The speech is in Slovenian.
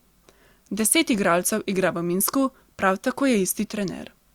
Deset igralcev igra v Minsku, prav tako je isti trener.